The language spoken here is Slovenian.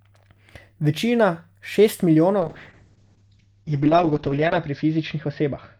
Večina, šest milijonov, je bila ugotovljena pri fizičnih osebah.